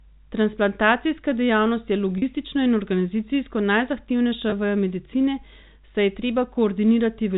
Transplantacijska dejavnost je logistično in organizacijsko najzahtevnejša veja medicine, saj je treba koordinirati